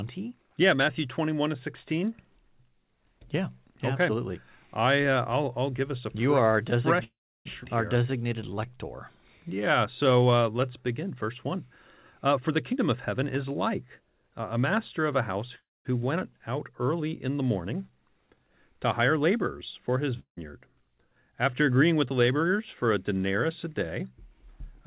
Yeah, Matthew twenty-one to sixteen. Yeah, yeah okay. absolutely. I uh, I'll, I'll give us a fr- you are our desi- fresh here. our designated lector. Yeah, so uh, let's begin. Verse one. Uh, For the kingdom of heaven is like uh, a master of a house who went out early in the morning to hire laborers for his vineyard. After agreeing with the laborers for a denarius a day,